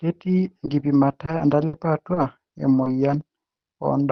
ketii enkipimata entalipa atua emoyia oo